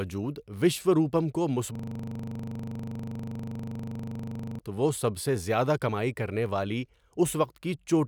باوجود، وشوروپم کو مثبت وقت وہ سب سے زیادہ کمائی کرنے والی اس وقت کی چوٹی